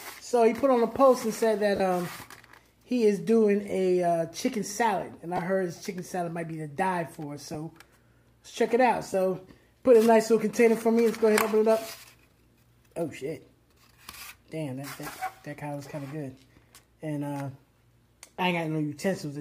So he put on a post and said that um he is doing a uh, chicken salad, and I heard his chicken salad might be to die for. So let's check it out. So put a nice little container for me. Let's go ahead and open it up. Oh shit! Damn, that that that kind was kind of good. And uh, I ain't got no utensils, as